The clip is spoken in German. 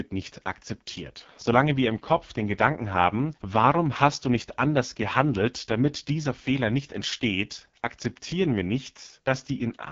wird nicht akzeptiert. Solange wir im Kopf den Gedanken haben, warum hast du nicht anders gehandelt, damit dieser Fehler nicht entsteht, akzeptieren wir nicht, dass die in